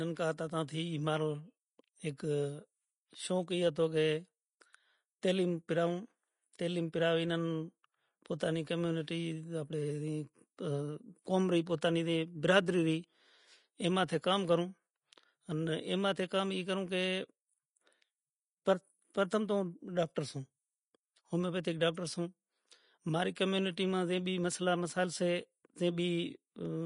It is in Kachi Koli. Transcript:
ننکا ھتا توں آں تھئی جی مارو اک شوق ای ھتو کہ ٹیلنگ پراؤں ٹیلنگ پراوانی ام پوتا نی کمیونٹی آپرے ری قوم رہی پوتا نی برادری رہی ایماں تھی کام کروں۔ انا ایماں تھی کام ای کروں رے پر پرتم توں ڈاکڑ سوں۔ ھومیو پیتھک ڈاکڑ سوں۔ ماری کمیونٹی ما جے بھی مسئلہ مسائل سے جیں بھی